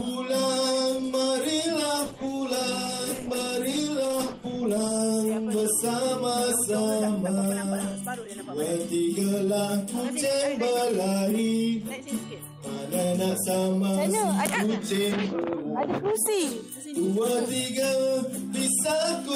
Pulang, marilah pulang, marilah pulang bersama-sama Bertigalah kucing berlari Mana nak sama si kucing Ada kursi Dua tiga bisa